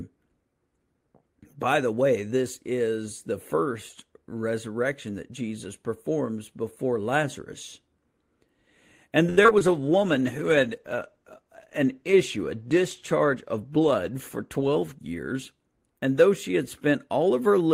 him. By the way, this is the first resurrection that Jesus performs before Lazarus. And there was a woman who had uh, uh, an issue, a discharge of blood for 12 years. And though she had spent all of her